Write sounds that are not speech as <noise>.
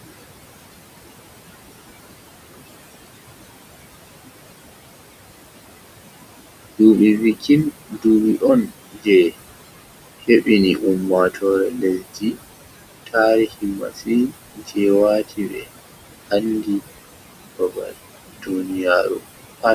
dubi <unintelligible> dubi on je hebini ummatoore lesdi tarihi masin je wati be andi bbha duniyaaru pat.